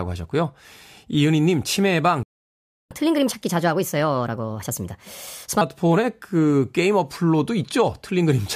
라고 하셨고요. 이은희님, 치매 예방, 틀린 그림 찾기 자주 하고 있어요. 라고 하셨습니다. 스마트폰에 그 게임 어플로도 있죠? 틀린 그림